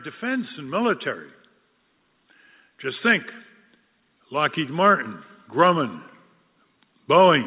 defense and military. Just think Lockheed Martin, Grumman, Boeing,